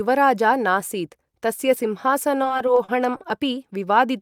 युवराजा नासीत्, तस्य सिंहासनारोहणम् अपि विवादितम्